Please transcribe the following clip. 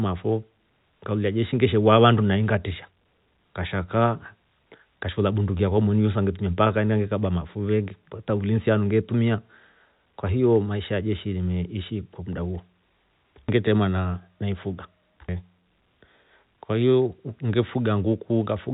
fo ngalolya jeshi ngeshe waa vandu nahi ngatisha, ngasha kaa ngashe ola bunduki yakwa monuyo sa ngetumia mpaka kaindika ngekaba mafuve, ngapata ulinsi handu nge tumia. kwahiyo maisha ya jeshi nime ishi mda huo. ngetema na ifuga kwahiyo ngefuga nnguku, ngafuga